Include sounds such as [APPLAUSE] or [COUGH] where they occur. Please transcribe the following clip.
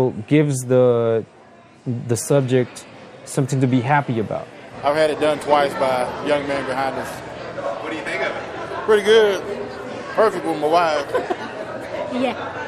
gives the, the subject something to be happy about. I've had it done twice by a young man behind us. What do you think of it? Pretty good. Perfect with my wife. [LAUGHS] yeah.